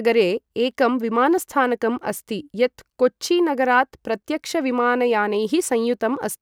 नगरे एकं विमानस्थानकम् अस्ति यत् कोच्ची नगरात् प्रत्यक्षविमानयानैः संयुतम् अस्ति।